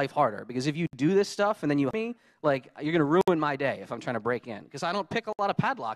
life harder because if you do this stuff and then you me, like you're going to ruin my day if I'm trying to break in because I don't pick a lot of padlocks